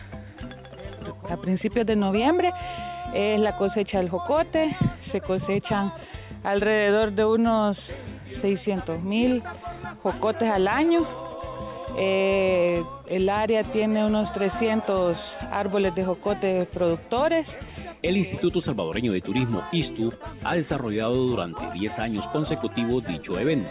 a principios de noviembre es la cosecha del jocote, se cosechan alrededor de unos 600 mil jocotes al año eh, el área tiene unos 300 árboles de jocote productores. El Instituto Salvadoreño de Turismo, ISTUR, ha desarrollado durante 10 años consecutivos dicho evento,